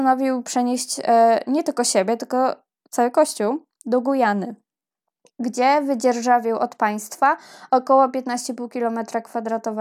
postanowił przenieść e, nie tylko siebie, tylko cały kościół do Gujany, gdzie wydzierżawił od państwa około 15,5 km2